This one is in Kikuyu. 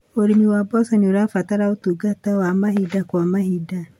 ũrĩmi wa mboco nĩ ũrabatara ũtungata wa mahinda kwa mahinda.